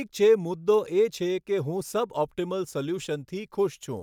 છે મુદ્દો એ છે કે હું સબઓપટીમલ સોલ્યુશનથી ખુશ છું.